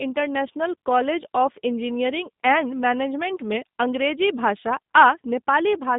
international college of engineering and मैनेजमेंटमे अङ्ग्रेजी भाषा आ नेपाली